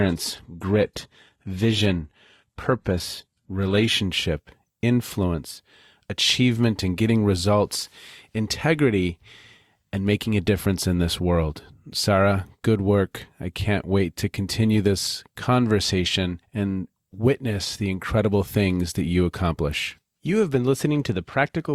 grit, vision, purpose, relationship, influence, achievement and getting results, integrity, and making a difference in this world. Sarah, good work. I can't wait to continue this conversation and witness the incredible things that you accomplish. You have been listening to the Practical